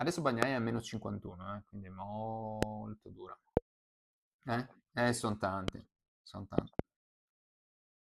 Adesso Bagnai è a meno 51, eh, quindi è molto dura. Eh, eh sono tanti, sono tanti.